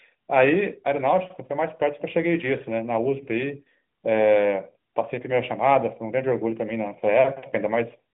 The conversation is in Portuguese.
aí aeronáutica foi mais perto que eu cheguei disso, né? Na USP aí, é, passei a primeira chamada, foi um grande orgulho para mim naquela época, ainda mais